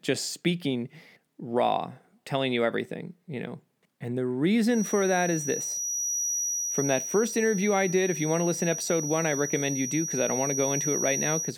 just speaking raw, telling you everything, you know. And the reason for that is this from that first interview I did. If you want to listen to episode one, I recommend you do because I don't want to go into it right now because